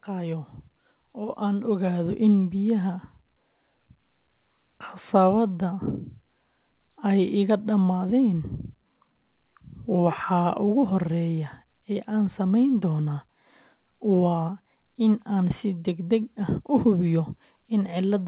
dhaqayo oo aan ogaado in biyaha qasabadda ay iga dhammaadeen, waxa ugu horreeya ee aan sameyn doono waa in aan si degdeg ah u hubiyo in cilad